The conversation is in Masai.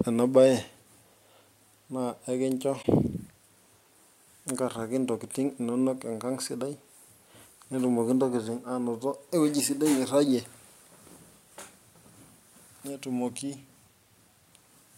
ena baye naa ekincho inkaraki ntokitin inonok enkang sidai netumoki ntokitin anoto ewueji sidai nirgie netumoki